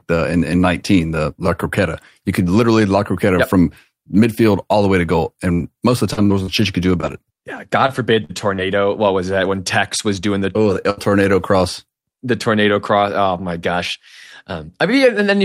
the in, in 19 the La Croqueta. You could literally La Croqueta yep. from midfield all the way to goal. And most of the time, there wasn't shit you could do about it. Yeah, God forbid the tornado. What was that when Tex was doing the oh the El Tornado cross? The tornado cross. Oh my gosh. Um, I mean, and then